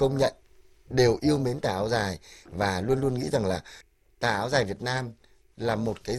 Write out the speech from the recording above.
công nhận đều yêu mến tà áo dài và luôn luôn nghĩ rằng là tà áo dài Việt Nam là một cái